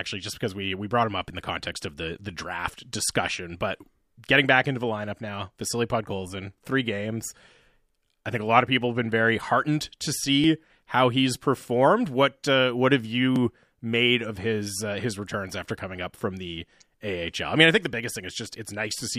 actually, just because we we brought him up in the context of the the draft discussion, but getting back into the lineup now, Vasily Podkolzin, three games. I think a lot of people have been very heartened to see how he's performed. What uh, what have you made of his uh, his returns after coming up from the AHL? I mean, I think the biggest thing is just it's nice to see